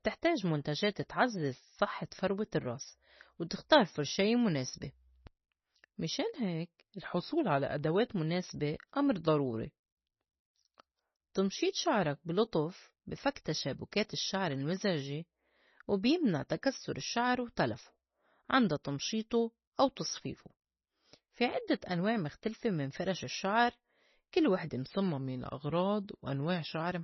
بتحتاج مُنتجات تعزّز صحّة فروة الرّاس وتختار فرشاية مُناسبة، مِشان هيك الحصول على أدوات مُناسبة أمر ضروري. تمشيط شعرك بي لُطُف بي فك تشابُكات الشّعر المِزعْجة وبيمنع تكسُّر الشّعر وتلفو عند تمشيطو أو تصفيفو. في عدّة أنواع مِخْتلفة من فرش الشّعر كل وحدة مصمّمة لأغراض وأنواع شعر